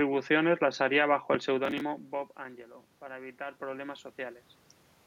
contribuciones las haría bajo el seudónimo "Bob Angelo", para evitar problemas sociales.